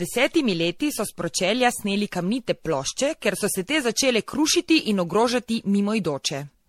desetimi leti so s pročelja sneli kamnite plošče, ker so se te začele krušiti in ogrožati mimoidoče.